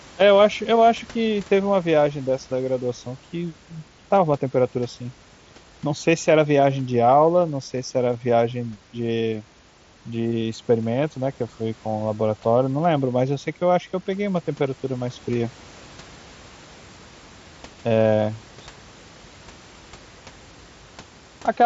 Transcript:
é, eu acho, eu acho que teve uma viagem dessa da graduação que, que tava uma temperatura assim. Não sei se era viagem de aula, não sei se era viagem de, de experimento, né? Que eu fui com o laboratório, não lembro, mas eu sei que eu acho que eu peguei uma temperatura mais fria. É,